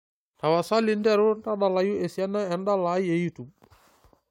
tapasali nteru tadalayu esiana endala ai e yutub